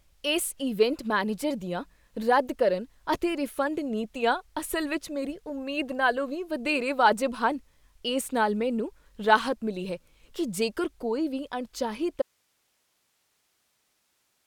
ਇਸ event manager ਦੀਆਂ ਰੱਦ ਕਰਨ ਅਤੇ ਰਿਫੰਡ ਨੀਤੀਆਂ ਅਸਲ ਵਿੱਚ ਮੇਰੀ ਉਮੀਦ ਨਾਲੋਂ ਵੀ ਵਧੇਰੇ ਵਾਜਬ ਹਨ ਇਸ ਨਾਲ ਮੈਨੂੰ ਰਾਹਤ ਮਿਲੀ ਹੈ ਕੀ ਜੇਕਰ ਕੋਈ ਵੀ ਅਣਚਾਹੀ I